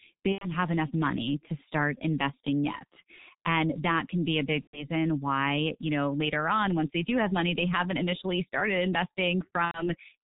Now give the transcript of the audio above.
they have enough money to start investing yet. And that can be a big reason why, you know, later on, once they do have money, they haven't initially started investing from,